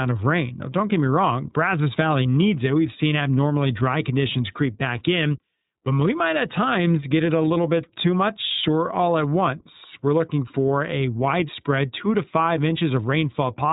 of rain. Now, don't get me wrong, Brazos Valley needs it. We've seen abnormally dry conditions creep back in, but we might at times get it a little bit too much or all at once. We're looking for a widespread two to five inches of rainfall